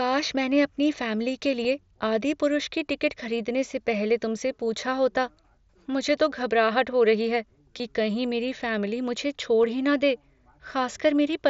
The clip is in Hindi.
काश मैंने अपनी फैमिली के लिए "आदिपुरुष" की टिकट खरीदने से पहले तुमसे पूछा होता। मुझे तो घबराहट हो रही है कि कहीं मेरी फैमिली मुझे छोड़ ही ना दे, खासकर मेरी